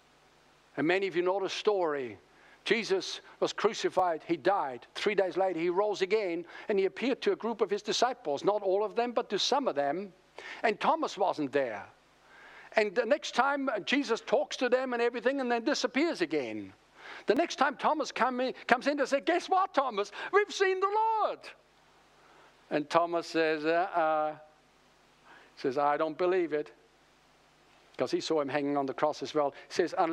And many of you know the story. Jesus was crucified, he died. Three days later, he rose again and he appeared to a group of his disciples, not all of them, but to some of them. And Thomas wasn't there. And the next time uh, Jesus talks to them and everything and then disappears again. The next time Thomas come in, comes in to say, Guess what, Thomas? We've seen the Lord. And Thomas says, uh, uh, says, I don't believe it because he saw him hanging on the cross as well, says,